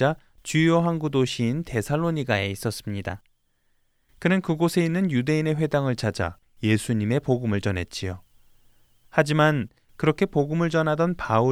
주요 항구 도시인 데살로니가에 있었습니다. 그는 그곳에 있는 유대인의 회당을 찾아 예수님의 복음을 전했지요. 하지만 그렇게 복음을 전하던 바울